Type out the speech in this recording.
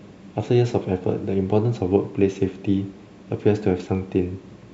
after years of effort the importance of workplace safety appears to have sunked in